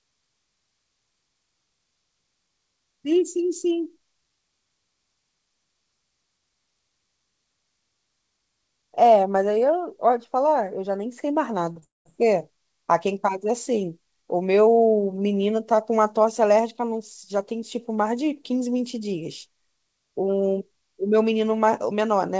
Sim, sim, sim. É, mas aí eu, ó, te falar, eu já nem sei mais nada, por quê? Aqui em casa é assim, o meu menino tá com uma tosse alérgica não s- já tem tipo mais de 15, 20 dias. O, o meu menino, ma- o menor, né?